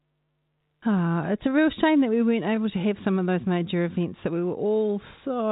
Ah, it's a real shame that we weren't able to have some of those major events that we were all so